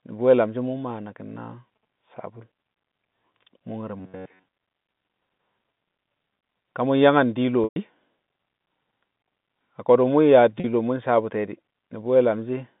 ni̱bi̱ we̱ lamshi̱ mṵ maa naki̱n na sabul mṵ nyi̱rṵm kwe̱e̱ke̱. Ka mṵ nyang a ndiilo di̱, a ko̱du̱ mu̱ nyaa diilo mṵ nsawe̱ bṵti̱ e̱ ni̱bi̱ we̱ lamshi̱